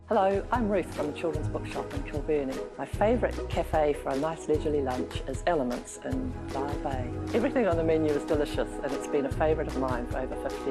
Hello, I'm Ruth from the Children's Bookshop in Kilbirnie. My favourite cafe for a nice leisurely lunch is Elements in Bar Bay. Everything on the menu is delicious and it's been a favourite of mine for over 15